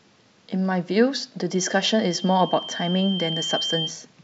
in my views the discussion is more about timing than the substance